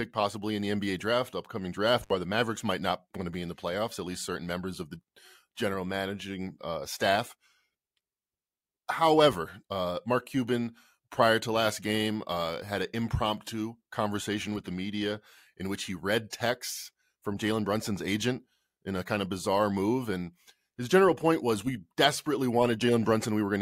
pick possibly in the NBA draft, upcoming draft, why the Mavericks might not want to be in the playoffs, at least certain members of the general managing uh, staff. However, uh, Mark Cuban, prior to last game, uh, had an impromptu conversation with the media in which he read texts from Jalen Brunson's agent in a kind of bizarre move. And his general point was we desperately wanted Jalen Brunson. We were going